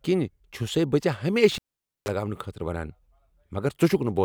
كِنہِ چُھسٕے بہٕ ژےٚ ہمیشہٕ لگاونہٕ خٲطرٕ ونان، مگر ژٕ چُھكھ نہٕ